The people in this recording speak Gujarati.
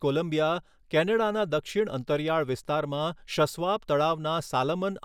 કોલંબિયા, કેનેડાના દક્ષિણ અંતરિયાળ વિસ્તારમાં શસ્વાપ તળાવના સાલમન